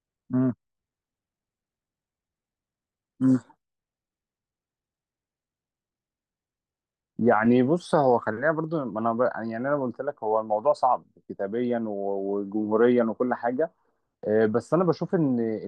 مم. مم. يعني بص هو خلينا برضو ما انا ب... يعني انا قلت لك هو الموضوع صعب كتابيا و- وجمهوريا وكل حاجه آه، بس انا بشوف ان ان